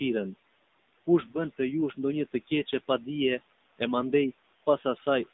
shiren, kush bën për jush ndo një të keqe pa dije, e mandej pas asaj